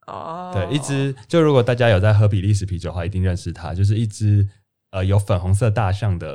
哦，对，一只就如果大家有在喝比利时啤酒的话，一定认识它，就是一只呃有粉红色大象的